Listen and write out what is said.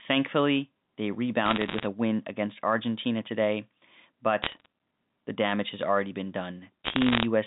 Thankfully, they rebounded with a win against Argentina today, but the damage has already been done. Team USA